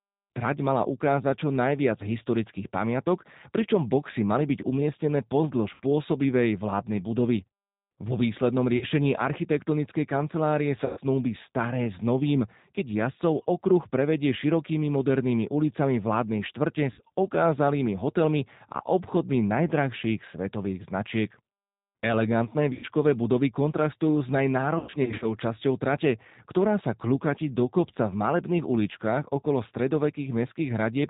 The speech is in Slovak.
Trať mala ukázať čo najviac historických pamiatok, pričom boxy mali byť umiestnené pozdĺž pôsobivej vládnej budovy. Vo výslednom riešení architektonickej kancelárie sa snúbi staré s novým, keď jazdcov okruh prevedie širokými modernými ulicami vládnej štvrte okázalými hotelmi a obchodmi najdrahších svetových značiek. Elegantné výškové budovy kontrastujú s najnáročnejšou časťou trate, ktorá sa klukati do kopca v malebných uličkách okolo stredovekých mestských hradieb